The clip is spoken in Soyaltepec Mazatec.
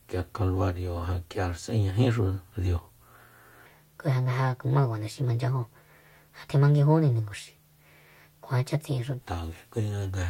k'ia kalbario k'ia s'eñajínxudiu kuinga nga ja kumakuande xi manchyajun ja tjimanguijúni ninguxi kuacha tsi'in xuta kuinga nga